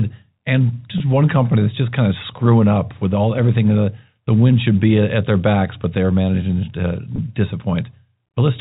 and just one company that's just kind of screwing up with all everything in the the wind should be at their backs, but they're managing to disappoint. But let's